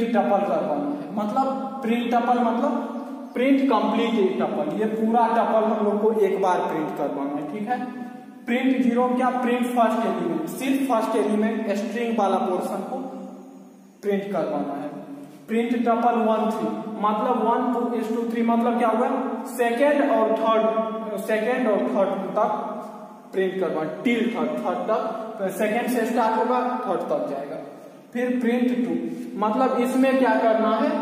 tuple करवाना मतलब print tuple मतलब प्रिंट कंप्लीट एक टपल ये पूरा टपल हम लोग को एक बार प्रिंट करवाना है ठीक है प्रिंट जीरो क्या प्रिंट फर्स्ट एलिमेंट सिर्फ फर्स्ट एलिमेंट स्ट्रिंग वाला पोर्शन को प्रिंट करवाना है प्रिंट टपल वन थ्री मतलब one two as two three मतलब क्या हुआ सेकेंड और थर्ड सेकेंड और थर्ड तक प्रिंट करवा टिल थर्ड थर्ड तक सेकेंड से स्टार्ट होगा थर्ड तक जाएगा फिर प्रिंट टू मतलब इसमें क्या करना है